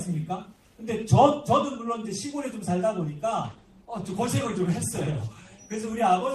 않습니까? 근데 저, 저는 물론 이제 시골에 좀 살다 보니까 어, 좀 고생을 좀 했어요. 그래서 우리